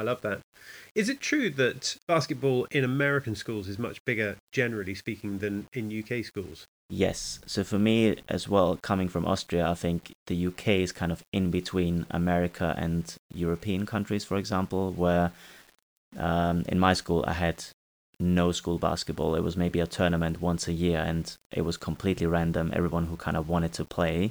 love that. Is it true that basketball in American schools is much bigger, generally speaking, than in UK schools? Yes. So for me as well, coming from Austria, I think the UK is kind of in between America and European countries, for example, where um, in my school I had no school basketball. It was maybe a tournament once a year and it was completely random. Everyone who kind of wanted to play